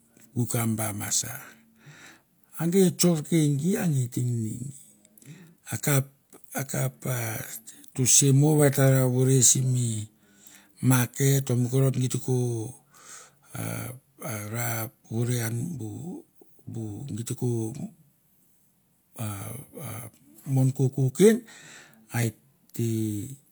kukamba ma sa, a gei tsorke gi a gei te ngini gi. Akap akapa rosiamo va ta vore simi maket o mi korot git ko a a ra vore an bu bu git teko a a mon kokouk en a et te